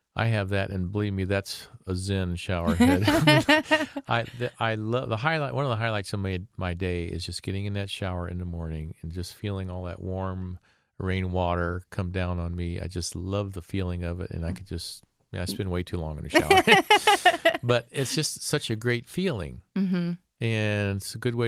I have that, and believe me, that's a Zen shower head. I the, I love the highlight. One of the highlights of my my day is just getting in that shower in the morning and just feeling all that warm rainwater come down on me. I just love the feeling of it, and I mm. could just I spend mm. way too long in the shower. but it's just such a great feeling, mm-hmm. and it's a good way